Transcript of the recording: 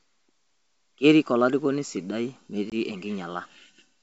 Kerik olarikoni sidai metii enking'iala